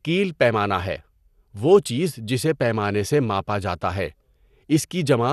کَیل، پیمانہ ہے، وہ چیز جسے پیمانے سے ماپا جاتا ہے۔ اس کی جمع